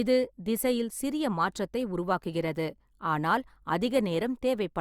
இது திசையில் சிறிய மாற்றத்தை உருவாக்குகிறது, ஆனால் அதிக நேரம் தேவைப்படாது.